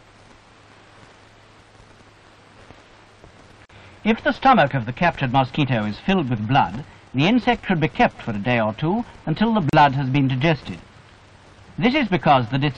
If the stomach of the captured mosquito is filled with blood, the insect should be kept for a day or two until the blood has been digested. This is because the